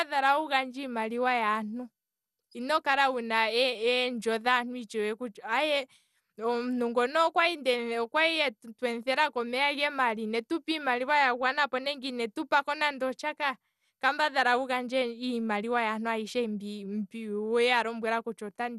kambadhalawugandje iimaliwa yaantu, ino kala wuna eendjo dhaantu kutya aaye, omuntu ngono okwali twemu thelako omeya ge maala inetupa iimaliwa yagwana nenge inetu pako tsha ka, kambadhala wugandje iimaliwa yaantu ayishe mbi- mbi weya lombwela kutya otoya